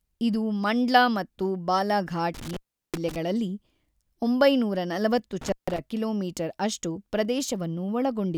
ಇದು ಮಂಡ್ಲಾ ಮತ್ತು ಬಾಲಾಘಾಟ್ ಜಿಲ್ಲೆಗಳಲ್ಲಿ ಒಂಬೈನೂರ ನಲವತ್ತು ಕಿ.ಮೀ. ಅಷ್ಟು ಪ್ರದೇಶವನ್ನು ಒಳಗೊಂಡಿದೆ.